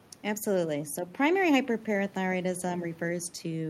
Absolutely. So, primary hyperparathyroidism refers to